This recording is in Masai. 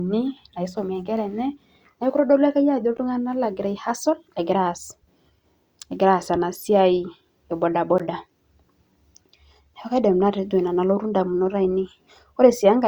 naisumie inkera enye niaku itodolu ajo iltung'anak ootii hustle Ore enkae